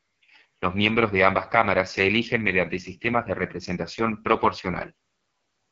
Los miembros de ambas cámaras se eligen mediante sistemas de representación proporcional.